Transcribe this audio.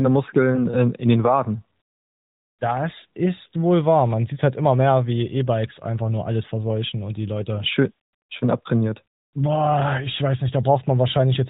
Muskeln in, in den Waden. Das ist wohl wahr. Man sieht halt immer mehr, wie E-Bikes einfach nur alles verseuchen und die Leute. Schön, schön abtrainiert. Boah, ich weiß nicht, da braucht man wahrscheinlich jetzt